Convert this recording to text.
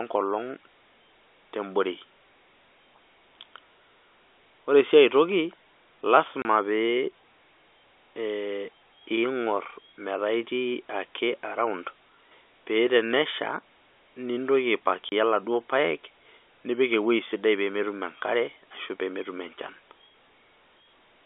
enkolong' teborei. Ore si ai toki, lasima pee ing'or metaa itii ake around, pe tenesha, nintoki aipakia laduo paek, nipik ewoi sidai pemetum enkare, ashu pemetum enchan.